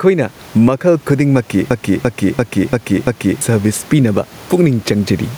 ꯑꯩꯈꯣꯏꯅ ꯃꯈꯜ ꯈꯨꯗꯤꯡꯃꯛꯀꯤ ꯁꯔꯚꯤꯁ ꯄꯤꯅꯕ ꯄꯨꯛꯅꯤꯡ ꯆꯪꯖꯔꯤ ꯫